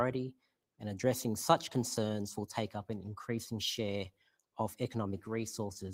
priority, and addressing such concerns will take up an increasing share of economic resources